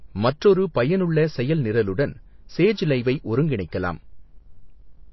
மற்றொரு பயனுள்ள செயல்நிரலுடன் சேஜ் லைவை ஒருங்கிணைக்கலாம்.